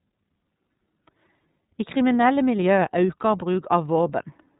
I kriminelle miljø aukar bruk av våpen.